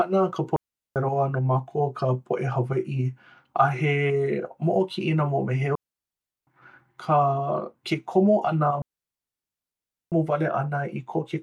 ʻohana ka poʻe aotearoa no mākou ka poʻe hawaiʻi a he moʻokiʻina moʻomeheu ka ke komo ʻana komo wale ʻana i ko